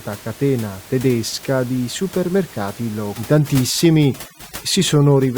catena tedesca di supermercati low tantissimi si sono